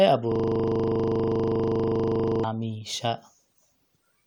abuurtaa macaamiisha.